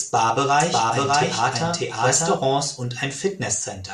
Spa-Bereich, ein Theater, Restaurants und ein Fitnesscenter.